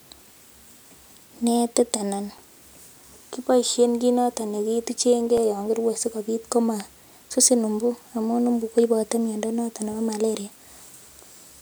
netit anan kiboisien kit noton nekituchen gee yon kirue sikobit komasusin mbu amun mbu koibote miondo noton nebo malaria